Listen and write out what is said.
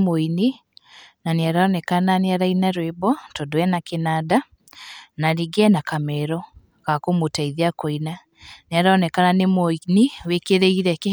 mũini, na nĩ aronekana nĩ araina rwĩmbo tondũ ena kĩnanda na rĩngĩ ena kamero ga kũmũteithia kũina. Nĩ aronekana nĩ mũini wĩkĩrĩire